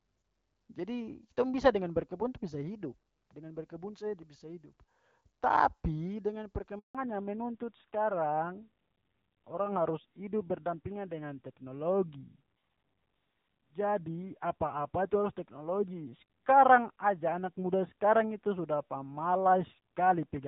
Jadi tong bisa dengan berkebun tu bisa hidup, dengan berkebun saja bisa hidup. Tapi dengan perkembangannya menuntut sekarang orang harus hidup berdampingan dengan teknologi. Jadi apa-apa tu harus teknologi. Sekarang aja anak muda sekarang itu sudah pamalas skali pegang